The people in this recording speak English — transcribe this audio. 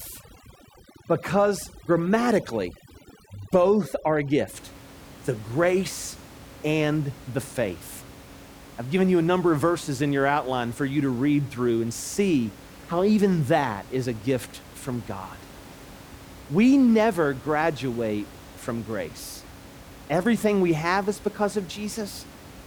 Because grammatically, both are a gift the grace and the faith. I've given you a number of verses in your outline for you to read through and see how even that is a gift from God. We never graduate from grace. Everything we have is because of Jesus,